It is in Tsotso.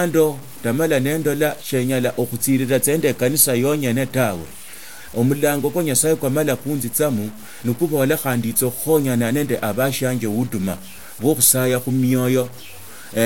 kando ndamala nendola shemala okhutsirira tsa nende ekanisa yenyene tawe omulango kwa nyasaye kwamala kunzitsamo nikubola khandi esakhukhonyane khandi nende abasianje bwo khusaya khumioyo